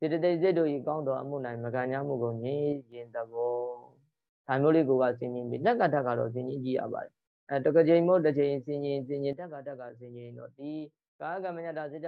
စေတသိက်စိတ်တို့ဤကောင်းသောအမှု၌မကံညာမှုကိုငြင်းရင်သဘောဒါမျိုးလေးကိုကစဉ်းကျင်ပြီးတက္ကတကတော့စဉ်းကျင်ကြည့်ရပါတယ်အဲတကကြိမ်မို့တကြိမ်စဉ်းကျင်စဉ်းကျင်တက္ကတကစဉ်းကျင်တော့ဒီကာကမညတာစိတ္တ